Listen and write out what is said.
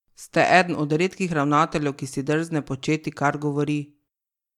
Ste eden od redkih ravnateljev, ki si drzne početi, kar govori.